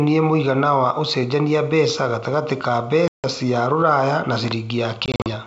mũigana wa ũcenjanĩa mbeca gatagatĩinĩ ka mbeca cia rũraya na ciringi ya Kenya